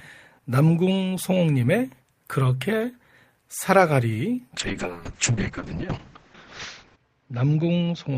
남궁 송옥님의 그렇게 살아가리 저희가 준비했거든요. 남궁